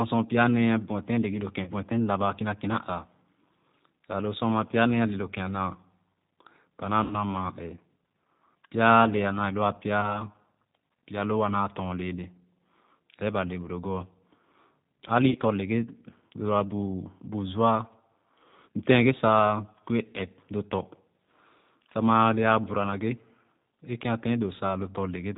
sor pya nee alegì lokèn buetèn tabàà kinakìma àà sa loo sor ama pyar nee ale loo kèn ba naa maa ééh pya ale a now elua pya loowa naa torn lèèlee eéh ba le bu logor a lì tɔ̃ legé doo a bu zua m tɛɛh ge sa ɛp lo tɔ̃ sa maa le a bura nage e kòn a teedoo sa lo tɔ̃ aa lege